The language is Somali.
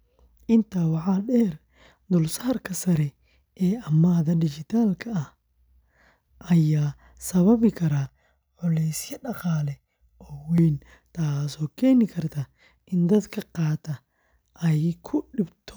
Intaa waxaa dheer, dulsaarka sare ee amaahda dijitaalka ah ayaa sababi kara culays dhaqaale oo weyn, taas oo keeni karta in dadka qaata ay ku dhibtoon